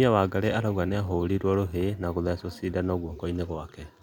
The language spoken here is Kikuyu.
Wangari araũga nĩahũrĩrwo rũhĩ na agĩthecwo cĩndano gũokoĩnĩ gwake